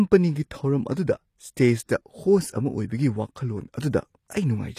ꯀꯝꯄꯅꯤꯒꯤ ꯊꯧꯔꯝ ꯑꯗꯨꯗ ꯁ꯭ꯇꯦꯖꯇ ꯍꯣꯁꯠ ꯑꯃ ꯑꯣꯏꯕꯒꯤ ꯋꯥꯈꯜꯂꯣꯟ ꯑꯗꯨꯗ ꯑꯩ ꯅꯨꯡꯉꯥꯏꯖꯗꯦ꯫